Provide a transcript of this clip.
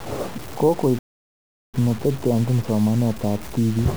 Kokoek ne teteanjin somanet ab tibiik